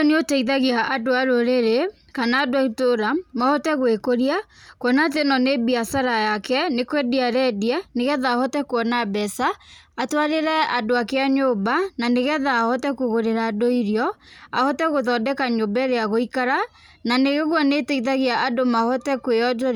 nĩ ũteithagia andũ a rũrĩrĩ kana andũ a itũũra mahote gwĩkũria kuona atĩ ĩ no nĩ biacara yake, nĩkũendia arendia nĩgetha ahote kuona mbeca atũarĩre andũ ake a nyũmba na nĩgetha ahote kũgũrĩra andũ irio, ahote gũthondeka nyũmba ĩrĩa egũikara na nĩ ũguo nĩĩteithagia andũ mahote kwĩyothorithia